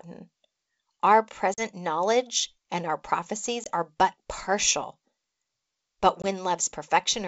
Our present knowledge and our prophecies are but partial. But when love's perfection